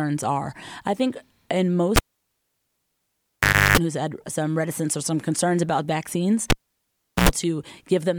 are. I think in most who's had some reticence or some concerns about vaccines, to give them